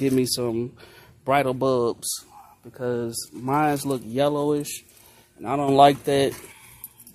give me some bridal bulbs because mines look yellowish and I don't like that.